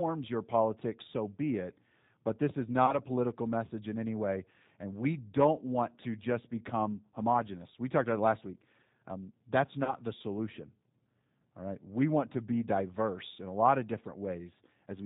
your politics, so be it. But this is not a political message in any way. And we don't want to just become homogenous. We talked about it last week. Um, that's not the solution. All right? We want to be diverse in a lot of different ways as we